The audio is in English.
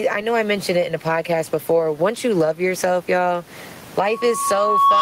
I, know I mentioned it in a podcast before. Once you love yourself, y'all, life is so fun.